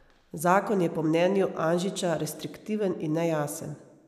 Zakon je po mnenju Anžiča restriktiven in nejasen.